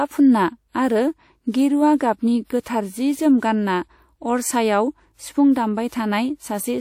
फुन्ना आरो गेरुया गाबनि गोथार जि जोम गान्ना अरछायाव सिफुं दामबाय थानाय सासे